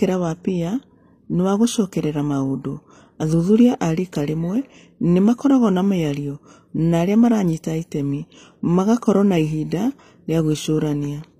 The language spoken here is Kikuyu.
wa PEER nĩ wa gũcokerera maũndũ. Athuthuria a riika rĩmwe nĩ makoragwo na mĩario na arĩa maranyita itemi, magakorũo na ihinda rĩa gwĩcũrania.